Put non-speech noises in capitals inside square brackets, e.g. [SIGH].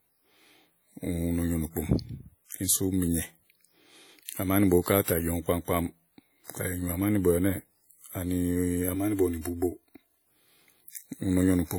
[HESITATION] u no nyo ìnúkpo. kíni sú mìnyè amánìbo ká tà jɔ̀mi kpaŋkpaŋ. ka ì nyu amánìbo ɛnɛ́ɛ̀ amánìbo nì bubo, u no ìnúkpomi